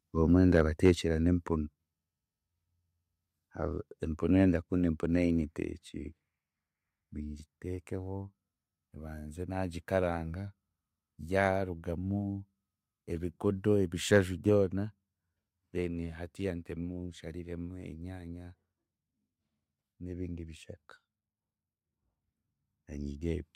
obumwe ndabateekyera n'empunu aho empunu ndakunda empunu ei nyeteekiire, ngiteekeho, mbanze naagikaranga, yaarugamu ebigodo, ebishaju byona then hatiiya ntemu nshariremu enyaanya, n'ebindi bishaka nibyebyo